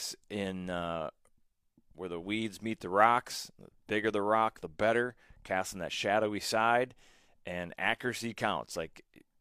in uh, where the weeds meet the rocks. The bigger the rock, the better. Casting that shadowy side, and accuracy counts. Like